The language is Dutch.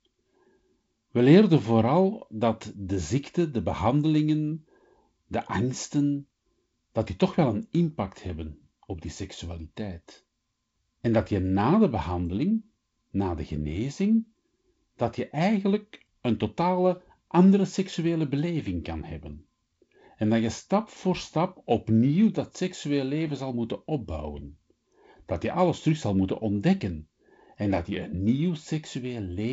We leerden vooral dat de ziekte, de behandelingen, de angsten, dat die toch wel een impact hebben op die seksualiteit. En dat je na de behandeling, na de genezing, dat je eigenlijk een totale andere seksuele beleving kan hebben. En dat je stap voor stap opnieuw dat seksueel leven zal moeten opbouwen. Dat je alles terug zal moeten ontdekken en dat je een nieuw seksueel leven